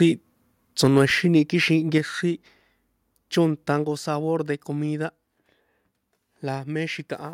tso̱noexíni kixin nkexrín chónta jnko sabor de comida la mé xi̱kaha